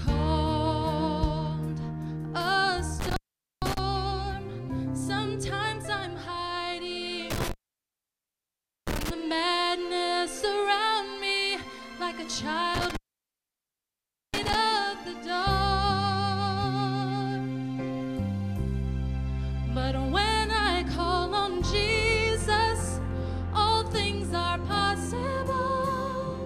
sadness around me like a child of the dark. But when I call on Jesus,